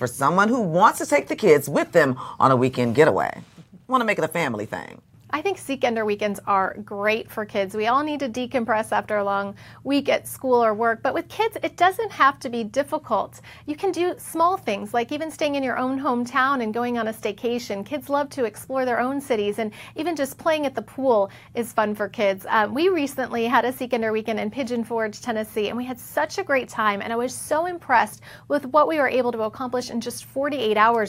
for someone who wants to take the kids with them on a weekend getaway? Want to make it a family thing. I think Seekender weekends are great for kids. We all need to decompress after a long week at school or work, but with kids, it doesn't have to be difficult. You can do small things like even staying in your own hometown and going on a staycation. Kids love to explore their own cities, and even just playing at the pool is fun for kids. Um, we recently had a Seekender weekend in Pigeon Forge, Tennessee, and we had such a great time, and I was so impressed with what we were able to accomplish in just 48 hours.